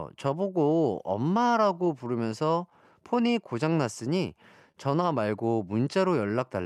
저보고 엄마라고 부르면서 폰이 고장났으니 전화 말고 문자로 연락